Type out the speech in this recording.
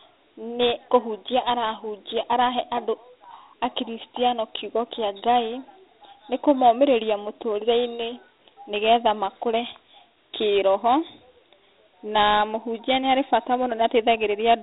nĩ kũhunjia arahunjia arahe andũ akristiano kiugo kĩa Ngai nĩ kũmomĩrĩria mũtũrĩre-inĩ nĩ getha makũre kĩroho. Na mũhunjia nĩ arĩ bata mũno nĩ ateithagĩrĩria andũ